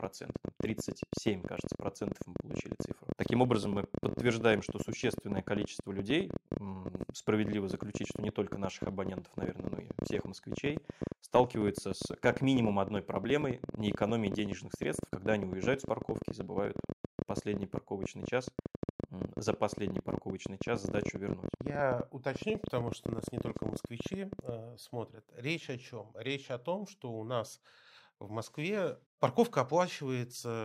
2%. Там 37, кажется, процентов мы получили цифру. Таким образом, мы подтверждаем, что существенное количество людей, справедливо заключить, что не только наших абонентов, наверное, но и всех москвичей, сталкиваются с как минимум одной проблемой не экономии денежных средств, когда они уезжают с парковки и забывают последний парковочный час за последний парковочный час сдачу вернуть. Я уточню, потому что нас не только москвичи э, смотрят. Речь о чем? Речь о том, что у нас в Москве парковка оплачивается